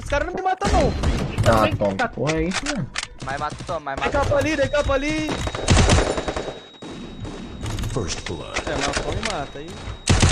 os caras não me matam não. Ah, toma, porra é isso, mano. Mas mata matou, mas matou. Decapa ali, decapa ali. First blood. É, mas só me mata aí.